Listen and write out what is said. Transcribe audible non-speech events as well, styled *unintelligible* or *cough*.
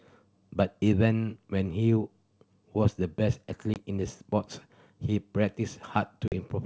but even when he was the best *unintelligible* in the sport he practised hard to improve